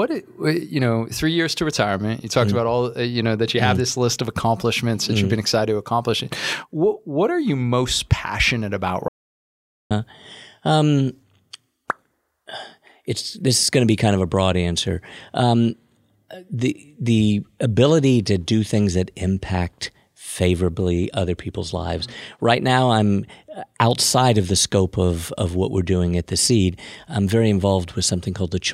you know. Three years to retirement. You talked mm. about all uh, you know that you have mm. this list of accomplishments that you've mm. been excited to accomplish. What what are you most passionate about Uh-huh. Um, it's this is going to be kind of a broad answer. Um, the the ability to do things that impact favorably other people's lives. Right now, I'm outside of the scope of, of what we're doing at the CIED i'm very involved with something called the